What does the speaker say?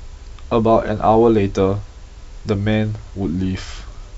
about an hour later the men would leave